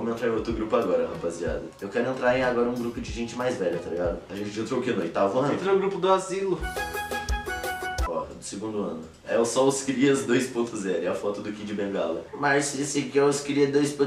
entrar em outro grupo agora, rapaziada. Eu quero entrar em agora um grupo de gente mais velha, tá ligado? A gente entrou o quê? No oitavo ano? Entrou no grupo do asilo segundo ano. É só os Crias 2.0, é a foto do Kid Bengala. Mas se esse aqui é os Crias 2.0,